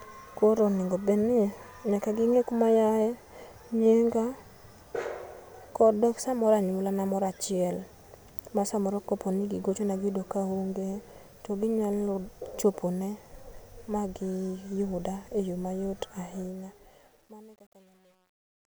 koro nyakabedni ging'eyo kumayae, nyinga, kod samoro anyuolana moro achiel ma samoro kopo ni gigochona giyudo kaaonge to ginyalo chopone , magiyuda e yoo mayot ahinya mano e kaka anyalo lero